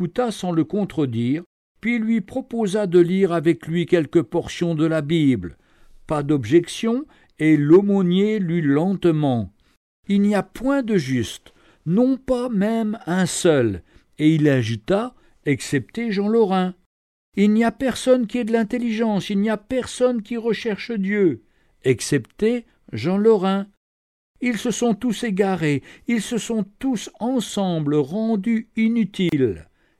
l'écouta sans le contredire, puis lui proposa de lire avec lui quelques portions de la Bible. Pas d'objection, et l'aumônier lut lentement. Il n'y a point de juste, non pas même un seul, et il ajouta, excepté Jean Lorrain. Il n'y a personne qui ait de l'intelligence, il n'y a personne qui recherche Dieu excepté Jean Lorrain. Ils se sont tous égarés, ils se sont tous ensemble rendus inutiles,